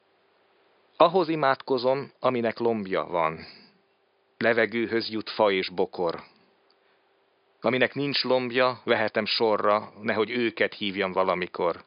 Ahhoz imádkozom, aminek lombja van. Levegőhöz jut fa és bokor. Aminek nincs lombja, vehetem sorra, nehogy őket hívjam valamikor.